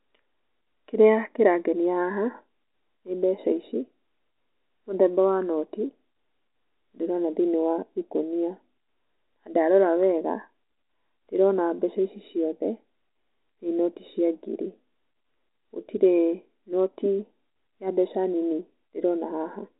Kĩrĩa kĩrangenia haha, nĩ mbeca ici, mũthemba wa noti, ndĩrona thĩinĩ wa ikũnia. Ndarora wega, ndĩrona mbeca ici ciothe, nĩ noti cia ngiri, gũtirĩ noti ya mbeca nini ndĩrona haha.